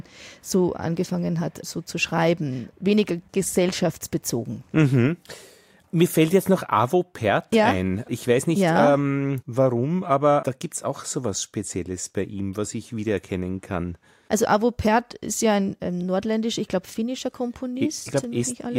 so angefangen hat, so zu schreiben. Weniger gesellschaftsbezogen. Mhm. Mir fällt jetzt noch Avopert ja. ein. Ich weiß nicht ja. ähm, warum, aber da gibt es auch so was Spezielles bei ihm, was ich wiedererkennen kann. Also Avopert ist ja ein ähm, nordländisch, ich glaube finnischer Komponist. Ich glaube, Est